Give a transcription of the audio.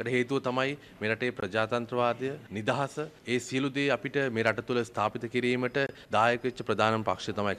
ඒකට හේතුව තමයි මේ රටේ ප්‍රජාතන්ත්‍රවාදය, නිදහස, ඒ සියලු දේ අපිට මේ රට තුළ ස්ථාපිත කිරීමට දායක වෙච්ච ප්‍රධානම පක්ෂය තමයි